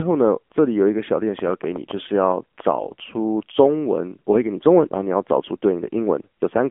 后呢？这里有一个小练习要给你，就是要找出中文。我会给你中文，然后你要找出对应的英文。有三